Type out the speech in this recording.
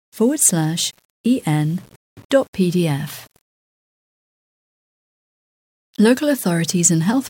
forward slash en dot pdf. Local authorities and health